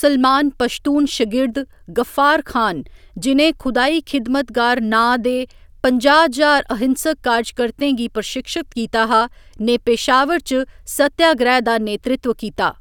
मुसलमान पश्तून शगिर्द गफ्फार खान, जि'नें खुदाई खिदमतगर नांऽ दे पंजाह्‌ ज्हार अहिंसक कार्जकर्तें गी प्रशिक्षत कीता हा, ने पेशावर च सत्याग्रैह्‌‌ दा नेतृत्व कीता।